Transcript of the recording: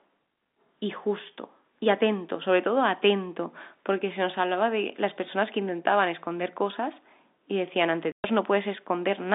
y justo y atento, sobre todo atento, porque se nos hablaba de las personas que intentaban esconder cosas y decían, ante Dios no puedes esconder